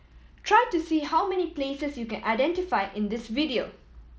try to see how many places you can identify in this video